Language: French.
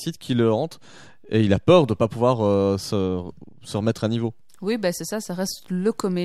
qui le hantent. Et il a peur de ne pas pouvoir se, se remettre à niveau. Oui, ben c'est ça, ça reste le comédien